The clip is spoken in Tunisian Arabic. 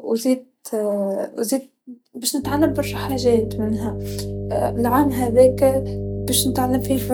حتى روح المغامرة على كوكب الأرض، لما هو نطلع برا